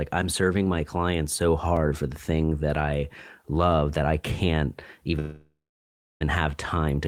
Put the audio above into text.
like, I'm serving my clients so hard for the thing that I love that I can't even have time to